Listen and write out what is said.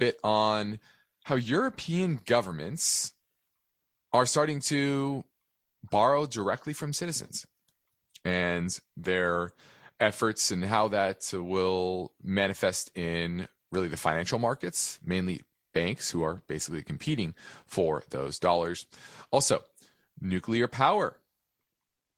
bit on how European governments are starting to borrow directly from citizens and their efforts and how that will manifest in really the financial markets, mainly banks who are basically competing for those dollars. Also, nuclear power.